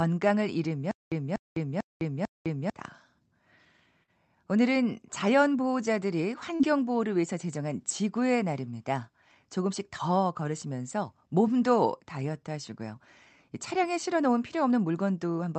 건강을 잃으면 것이다. 오늘은 자연보호자들이 환경보호를 위해서 제정한 지구의 날입니다. 조금씩 더 걸으시면서 몸도 다이어트 하시고요. 차량에 실어 놓은 필요 없는 물건도